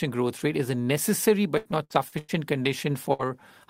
growth rate is a necessary but not sufficient condition for